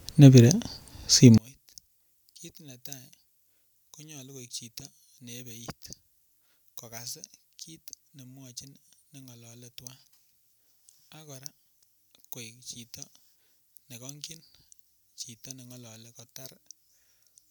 nebire simoit kit netai ko nyolu koik chito ne yebe it kogas kit ne mwochin nengolole twan ak kora koik chito ne kongkyin chito ne ngolole kotar